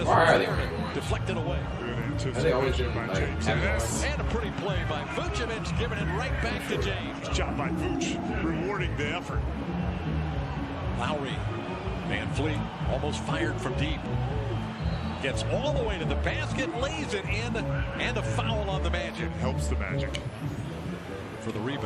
a Deflected away. And a pretty play by Vucevic, giving it right back to James. Shot by Vuce, rewarding the effort. Lowry, VanVleet, almost fired from deep. Gets all the way to the basket, lays it in, and a foul on the Magic. helps the Magic. For the rebound,